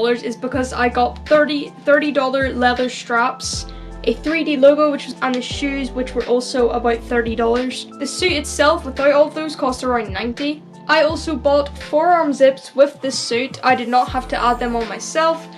is because I got 30 $30 leather straps, a 3D logo which was and the shoes which were also about $30. The suit itself without all of those cost around 90. I also bought forearm zips with this suit, I did not have to add them on myself